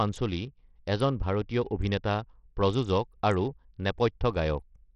পাঞ্চোলী এজন ভাৰতীয় অভিনেতা, প্ৰযোজক আৰু নেপথ্য গায়ক।